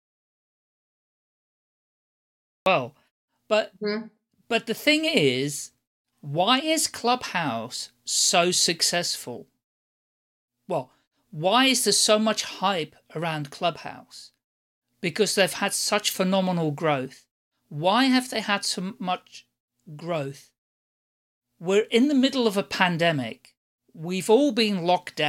well. But mm-hmm. but the thing is, why is Clubhouse so successful? Well, why is there so much hype around Clubhouse? Because they've had such phenomenal growth. Why have they had so much growth? We're in the middle of a pandemic. We've all been locked